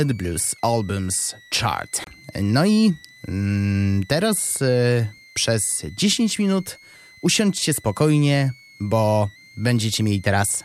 and Blues Albums Chart. No i Mm, teraz e, przez 10 minut usiądźcie spokojnie, bo będziecie mieli teraz